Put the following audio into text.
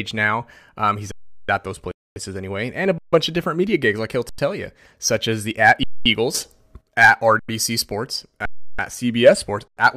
now. Um, he's at those places anyway, and a bunch of different media gigs, like he'll tell you, such as the at Eagles, at RDC Sports, at CBS Sports, at